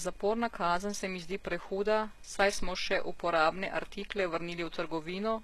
Zaporna kazen se mi zdi prehuda, saj smo še uporabne artikle vrnili v trgovino